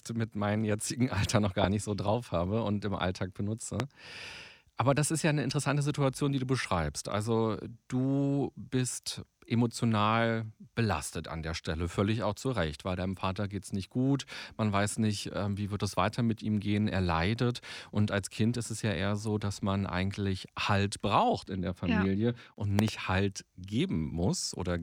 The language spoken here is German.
mit meinem jetzigen Alter noch gar nicht so drauf habe und im Alltag benutze. Aber das ist ja eine interessante Situation, die du beschreibst. Also du bist emotional belastet an der Stelle, völlig auch zu Recht, weil deinem Vater geht es nicht gut, man weiß nicht, ähm, wie wird es weiter mit ihm gehen, er leidet und als Kind ist es ja eher so, dass man eigentlich Halt braucht in der Familie ja. und nicht Halt geben muss oder